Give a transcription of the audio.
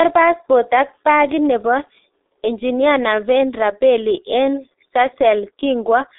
passpot ak pagit nebo enjinia Naveen Rabelli eng sarcelles kingwo